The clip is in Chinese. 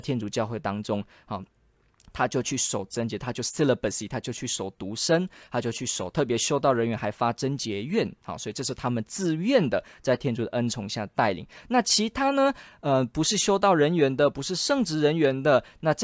天主教会当中啊。他就去守贞洁，他就 celibacy，他就去守独身，他就去守。特别修道人员还发贞洁愿，好，所以这是他们自愿的，在天主的恩宠下带领。那其他呢？呃，不是修道人员的，不是圣职人员的，那这